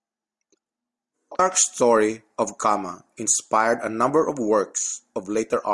Plutarch's story of Camma inspired a number of works of later